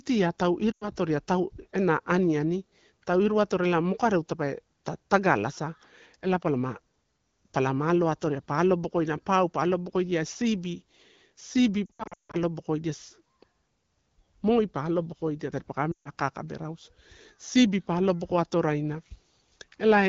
pitia, tau iru atoria, tau ena aniani, tau iruatori mokareu tape tagalasa ela palama, palama alo atoria, pa alobokoina, pau pa alobokoidia sibi, sibi para pa atobokoidia, moipa lo bokoidia tadipa ka amela kakabe rausu, sibi pa alobokoatoraina elae.